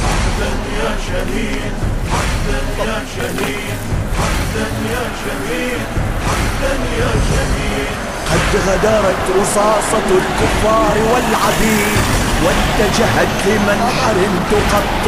حمدا يا شهيد حمدا يا شهيد حمدا يا شهيد حمدا يا شهيد حمدا يا شهيد قد غدرت رصاصة الكفار والعبيد واتجهت لمنحر تقطع